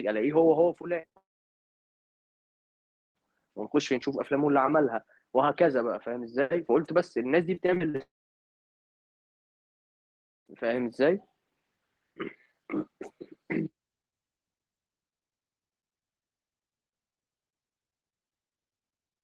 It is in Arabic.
الاقيه هو هو فلان ونخش نشوف افلامه اللي عملها وهكذا بقى فاهم ازاي فقلت بس الناس دي بتعمل فاهم ازاي